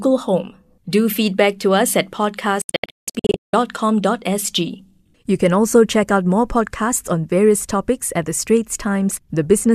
Google Home. Do feedback to us at podcast at sph.com.sg. You can also check out more podcasts on various topics at The Straits Times, The Business